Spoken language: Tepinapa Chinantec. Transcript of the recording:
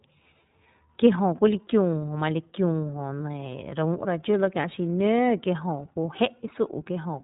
kí jö kúli kiüü jö mali kiüü jö nɇɇ re üú’ra dxó lɇ kiä’ xi nǿǿ kiejö kú jé’n sú’ kiejö